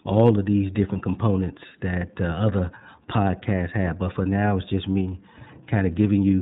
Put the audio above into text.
all of these different components that uh, other podcasts have. But for now, it's just me kind of giving you